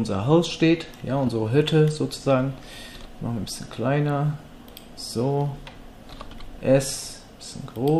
unser Haus steht. Ja, unsere Hütte sozusagen. Machen wir ein bisschen kleiner. So. S bisschen